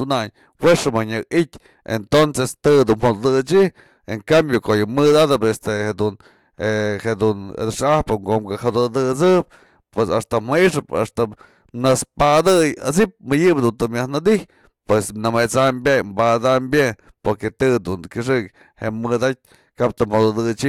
tunanë, wexämëjk nyaka ityë, entonces të du të jedun jo'ot adëchi'i en cambio ko'o yë medatëp este je- jedun xa'ajpë ko'om ka jo'ot atësëp pues hasta ja'ixëp hasta naspadëy at'sip mëdyëbe du myaj nëdyjbë pues namet'sambyë je, padam je, porque të du kyëxëk je mëdatyë kap të jo'ot atëchi'i.